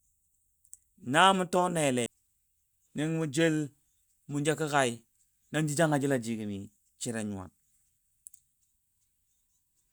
Na mƱ tƆ n Lei nəngə mʊjeL mƱja kəga nan jou janga jəLaji gəmi SAI da nyuwan.